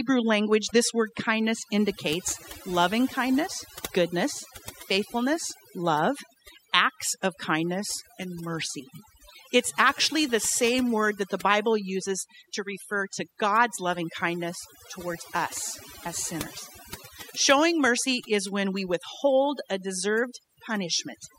language, this word kindness indicates loving kindness, goodness, faithfulness, love, acts of kindness, and mercy. It's actually the same word that the Bible uses to refer to God's loving kindness towards us as sinners. Showing mercy is when we withhold a deserved punishment